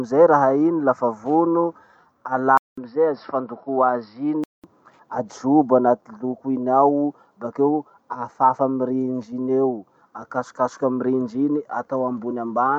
amizay raha iny lafa vono, alà amizay azy fandokoa azy iny, ajobo anaty loko iny ao, bakeo afafa amy rindry iny eo. Akasokasoky amy rindry iny, atao ambony ambany